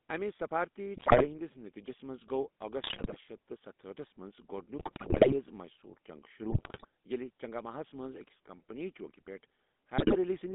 اَمہِ سِفارتی چالہِ ہندِس نٔتیٖجس منٛز گوٚو اگست سداہ شتھ ست ہٲٹھس منٛز گۄڈنیک انگریز میسور جنگ شروع ییٚلہِ چنگاماہَس منٛز أکِس کمپنی چوکہ پیٹھ حیدر علی